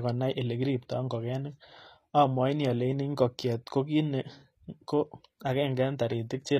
konai olekiripto ngokenik amwoini alein ngokyet ko kit nee ko akenge en taritik